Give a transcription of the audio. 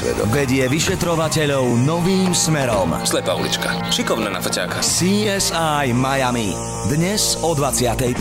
svedok. vedie vyšetrovateľov novým smerom. Slepá ulička. Šikovné na faťáka CSI Miami. Dnes o 21.